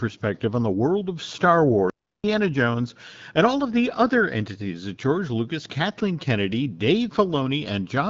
perspective on the world of Star Wars, Indiana Jones, and all of the other entities that George Lucas, Kathleen Kennedy, Dave Filoni, and Jon